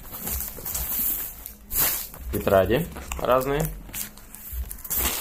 Тетради разные.